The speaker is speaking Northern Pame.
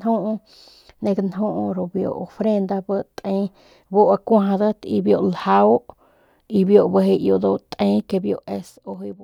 ne ganjuu biu ofrenda bi te bu kuajadat biu ljau y biu bijiy te y es ujuy es bu